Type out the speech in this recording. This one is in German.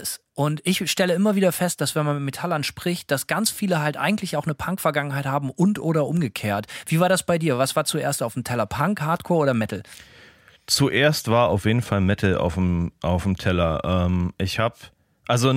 alles. Und ich stelle immer wieder fest, dass wenn man mit Metallern spricht, dass ganz viele halt eigentlich auch eine Punk-Vergangenheit haben und oder umgekehrt. Wie war das bei dir? Was war zuerst auf dem Teller? Punk, Hardcore oder Metal? Zuerst war auf jeden Fall Metal auf dem, auf dem Teller. Ähm, ich habe, also